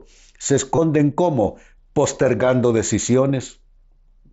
Se esconden como postergando decisiones,